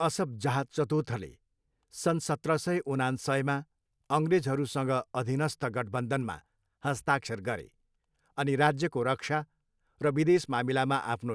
असफ जाह चतुर्थले सन् सत्र सय उनान्सयमा अङ्ग्रेजहरूसँग अधीनस्थ गठबन्धनमा हस्ताक्षर गरे अनि राज्यको रक्षा र विदेश मामिलामा आफ्नो